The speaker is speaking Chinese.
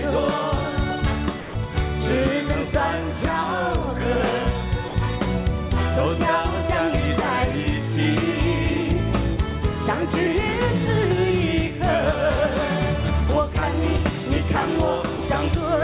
多，只能算巧合。走，向。相